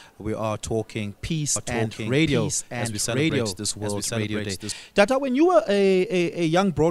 We are talking peace and radio as we celebrate this World Radio Day. Data, when you were a, a, a young